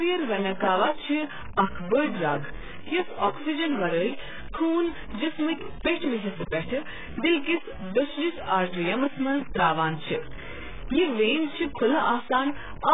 وینا cava چھِے اَکھ بٔڈ رَگ یۄس آکسیجن وَرٲے خون جِسمٕکۍ پیٹھمہِ حِصہٕ پؠٹھ دِلکِس دۄچھنس آرٹریَمَس مَنٛز تراوان چھِ۔ یہِ ویٖن چھِ کھُلہٕ آسان